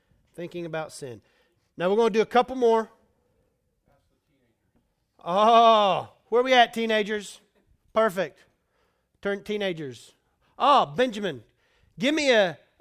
thinking about sin. Now we're going to do a couple more. Oh, where are we at, teenagers? Perfect. Turn teenagers. Oh, Benjamin, give me a,